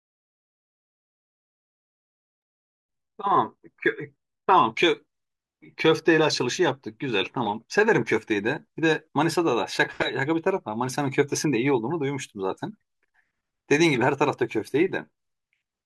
Tamam. Kö- tamam. Kö köfteyle açılışı yaptık. Güzel. Tamam. Severim köfteyi de. Bir de Manisa'da da şaka, şaka bir tarafa. Manisa'nın köftesinin de iyi olduğunu duymuştum zaten. Dediğin gibi her tarafta köfte iyi de.